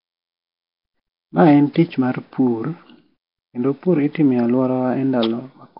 Ma en tich mar pur kendo pur itimo e aluorawa endalo ma